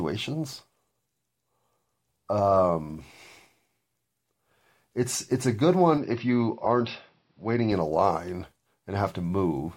situations. Um, it's it's a good one if you aren't waiting in a line and have to move.